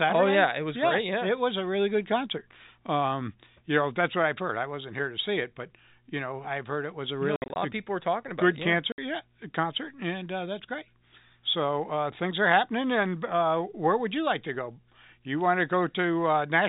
Saturday. Oh yeah, it was yeah, great. Yeah, it was a really good concert. Um, you know, that's what I've heard. I wasn't here to see it, but you know, I've heard it was a really you know, a lot of people were talking about good it, yeah. concert. Yeah, concert, and uh, that's great. So uh, things are happening. And uh, where would you like to go? you want to go to uh,